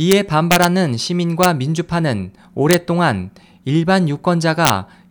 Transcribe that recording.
이에 반발하는 시민과 민주파는 오랫동안 일반 유권자가